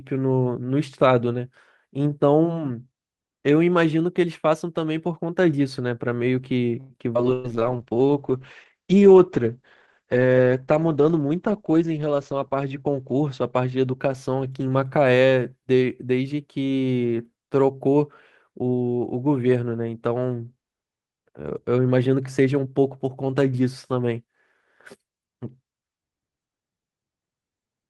no, no estado, né? Então, eu imagino que eles façam também por conta disso, né? Para meio que, que valorizar um pouco. E outra. É, tá mudando muita coisa em relação à parte de concurso, à parte de educação aqui em Macaé, de- desde que trocou o, o governo, né? Então, eu imagino que seja um pouco por conta disso também.